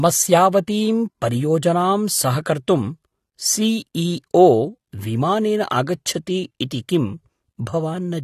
समस्यावतीं परियोजनां सहकर्तुं सि.ई.ओ. विमानेन आगच्छति इति किं भवान् न